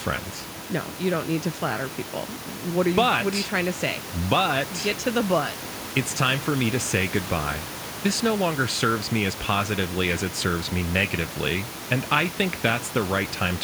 friends. No, you don't need to flatter people. What are you but, what are you trying to say? But get to the butt. It's time for me to say goodbye. This no longer serves me as positively as it serves me negatively, and I think that's the right time to